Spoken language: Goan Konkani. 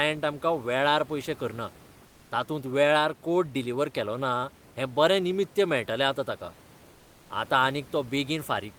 क्लायंट आमकां वेळार पयशे करना, तातूंत वेळार कोड डिलिव्हर केलोना हें बरें निमित्य मेळटलें आतां ताका. आतां आनीक तो बेगीन फारीक